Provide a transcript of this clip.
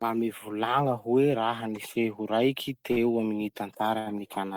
Mba mivolagna hoe raha-niseho raiky teo amy gny tantaran'i Kanada?